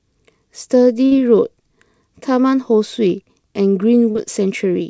Sturdee Road Taman Ho Swee and Greenwood Sanctuary